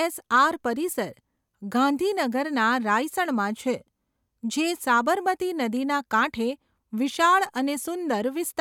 ISR. પરિસર ગાંધીનગરના રાયસણમાં છે, જે સાબરમતી નદીના કાંઠે વિશાળ અને સુંદર વિસ્તાર